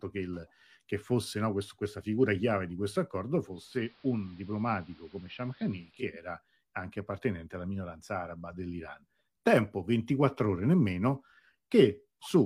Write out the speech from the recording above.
che, il, che fosse no, questo, questa figura chiave di questo accordo fosse un diplomatico come Shamkhani che era anche appartenente alla minoranza araba dell'Iran. Tempo 24 ore nemmeno che su